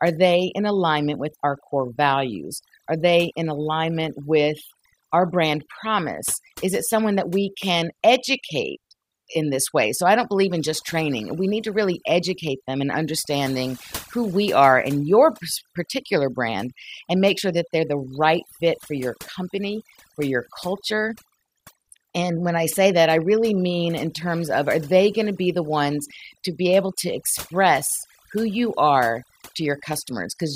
are they in alignment with our core values are they in alignment with our brand promise is it someone that we can educate in this way. So I don't believe in just training. We need to really educate them in understanding who we are and your particular brand and make sure that they're the right fit for your company, for your culture. And when I say that, I really mean in terms of are they going to be the ones to be able to express who you are to your customers because